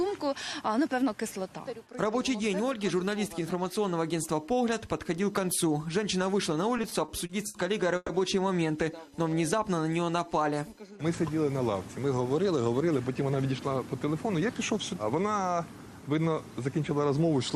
думку, а напевно кислота. Рабочий день Ольги, журналістки інформаційного агентства «Погляд», подходил к концу. Женщина вийшла на улицу обсудить з коллегой робочі моменти, но внезапно на нее напали. Ми сиділи на лавці, ми говорили, говорили, потім вона відійшла по телефону, я пішов сюди. А вона Видно, закінчила розмову, йшла